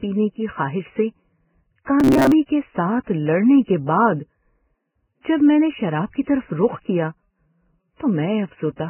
پینے کی خواہش سے کامیابی کے ساتھ لڑنے کے بعد جب میں نے شراب کی طرف رخ کیا تو میں افسردہ